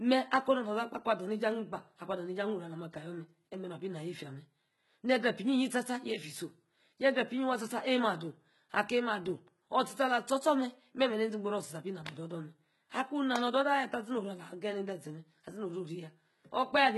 meh akonu oloza, akwa ador ne-jie, anim kpa, adou ne-jie aku, aka yoru, alami aka yor-meh, em-eh nu abi na yefia meh, ne-egre-epa iyi-yi tsa-tsa, yefia isom, ye-egre-epa iyi-yi waa tsa-tsa, emah adome, aka emah, adome, otie, tie ala, tsor tsor meh, memeh. ne-ezi, gboru, tie-tie abi nameh, nor-odor-odor meh, aku na, nor-odor-dor, aya-tah azi, noro-ala geyi nede-ezee ama meh, azi no-orio-ri-yaa okpahe alia